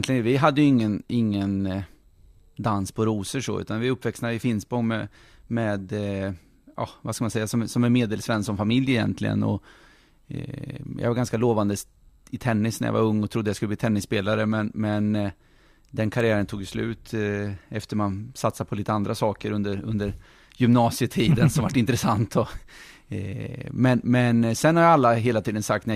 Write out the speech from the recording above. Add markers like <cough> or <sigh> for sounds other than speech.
egentligen, vi hade ju ingen, ingen eh, dans på rosor så, utan vi är uppväxta i Finspång med, med ja, eh, ah, vad ska man säga, som, som en medelsvensson familj egentligen. Och, eh, jag var ganska lovande i tennis när jag var ung och trodde jag skulle bli tennisspelare, men, men den karriären tog slut eh, efter man satsade på lite andra saker under, under gymnasietiden som <laughs> varit intressant. Och, eh, men, men sen har alla hela tiden sagt när jag